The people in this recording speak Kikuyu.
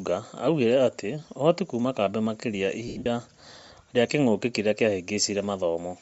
augire atĩ ũhoti kuma kambĩ makĩria Ihinda rĩa kĩng'ũki kĩrĩa kĩahingĩcire gĩthomo.